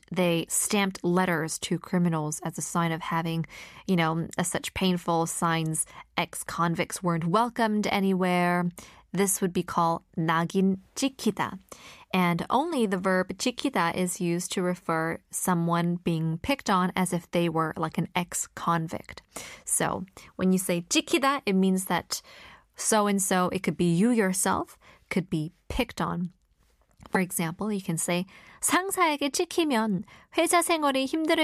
they stamped letters to criminals as a sign of having, you know, such painful signs ex-convicts weren't welcomed anywhere. This would be called nagin chikita, And only the verb chikita is used to refer someone being picked on as if they were like an ex convict. So when you say chikita, it means that so and so, it could be you yourself, could be picked on. For example, you can say 상사에게 찍히면 회사 생활이 힘들어지기